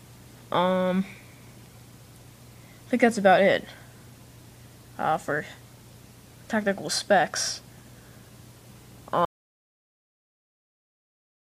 Um, I think that's about it uh, for technical specs on